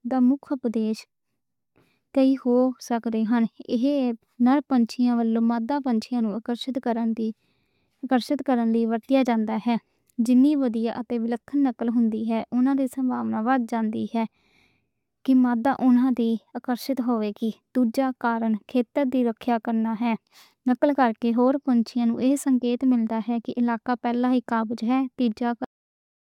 دماغ دے حصے کے ہی ہو سکدی ہاں۔ ایہہ نال نر پنچھی ول مادہ پنچھیاں نوں اکھرشِت کرن دی ورتوں جاندی ہے۔ جِنی ودھیا اتے وکھ وکھ نقل ہوندی ہے، اوہنا ول مادہ اکھرشِت ہو جاندیاں نیں۔ دووجا کرن علاقے دی رکھیا کرن دا ہے۔ نقل کر کے ہور پنچیاں نوں ایہہ سنکیت ملدا ہے کہ علاقہ پہلا ہی قابض ہے۔ تیجا